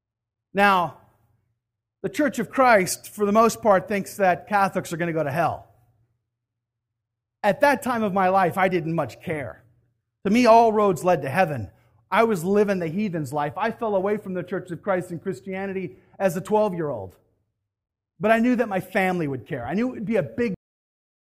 Now, the Church of Christ, for the most part, thinks that Catholics are going to go to hell. At that time of my life, I didn't much care. To me, all roads led to heaven. I was living the heathen's life. I fell away from the Church of Christ and Christianity as a 12 year old. But I knew that my family would care. I knew it would be a big